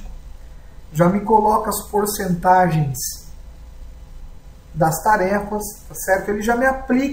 já me coloca as porcentagens das tarefas, tá certo? Ele já me aplica